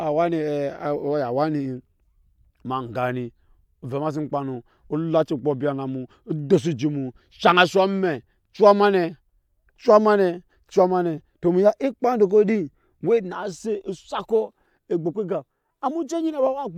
uwani ema gani ovɛ ema si kpaa nɔ elaci obwo abwi annamu o dosi ejut mu shaŋ asu amɛ ciya ema ne ciya ma ne ciya ma ne to e kpaa ndɔkɔ din cue na se osakɔ egbekpa egap amma ocɛ oŋɔ ŋɔm wa gba